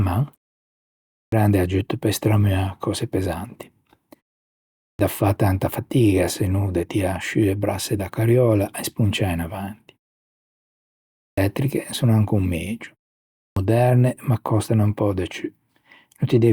man o grande aggiutto pe stramuâ cöse pesanti. tanta fatiga se no de tiâ sciù e brasse da cariòlla e sponciâ in avanti. elettriche son ancon megio. moderne ma costan un pö de ciù. No ti devi